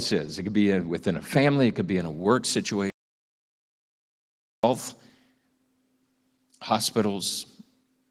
is. It could be within a family, it could be in a work situation. health, hospitals,